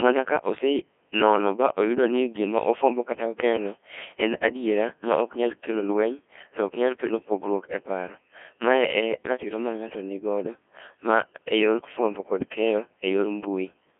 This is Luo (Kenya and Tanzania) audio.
mana ka osenono ba oyudo ni gima ofwambo kata okeyono en adiera ma ok nyal kelo lweny, to ok nyal kelo pogruok e paro. Mae e ratiro ma ng'ato ni godo,e yor fwambo kod keyo e yor mbui.